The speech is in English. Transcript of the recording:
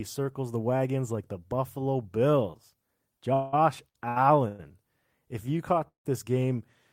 circles the wagons like the Buffalo Bills. Josh Allen. If you caught this game,